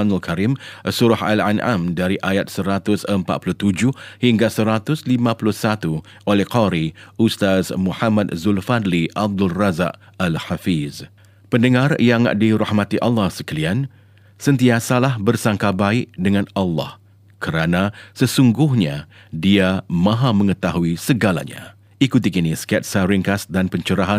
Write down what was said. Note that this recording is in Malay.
Karim surah Al-An'am dari ayat 147 hingga 151 oleh Qari Ustaz Muhammad Zulfadli Abdul Razak Al-Hafiz. Pendengar yang dirahmati Allah sekalian, sentiasalah bersangka baik dengan Allah kerana sesungguhnya Dia Maha mengetahui segalanya. Ikuti kini sketsa ringkas dan pencerahan